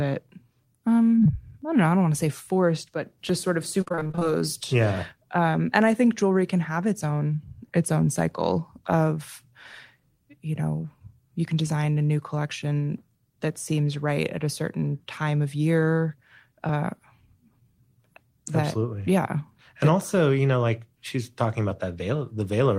bit um, I don't know, I don't want to say forced, but just sort of superimposed. Yeah. Um, and I think jewelry can have its own its own cycle of you know, you can design a new collection that seems right at a certain time of year. Uh, that, Absolutely. Yeah. And also, you know, like she's talking about that veil, the veil